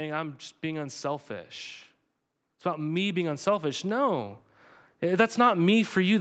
I'm just being unselfish. It's about me being unselfish. No, eh, that's not me for you, that's